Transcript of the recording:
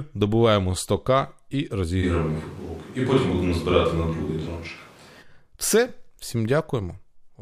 добуваємо 100к і розіграємо футболки. І потім будемо збирати на другий дрончик. Все, всім дякуємо,